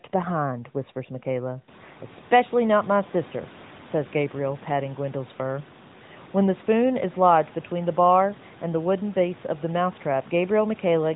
behind, whispers Michaela. Especially not my sister, says Gabriel, patting Gwendol's fur. When the spoon is lodged between the bar and the wooden base of the mousetrap, Gabriel, Michaela,